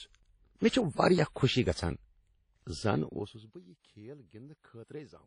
مےٚ چھ واریاہ خوشی گژھان۔ زن اوسس بہٕ یہ کھیل گندنہٕ خٲطرَے